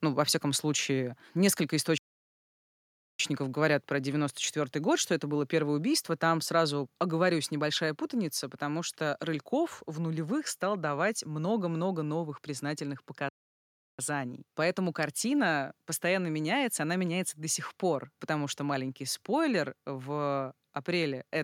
Ну, во всяком случае, несколько источников говорят про 94 год, что это было первое убийство. Там сразу, оговорюсь, небольшая путаница, потому что Рыльков в нулевых стал давать много-много новых признательных показаний. Поэтому картина постоянно меняется, она меняется до сих пор, потому что маленький спойлер в апреле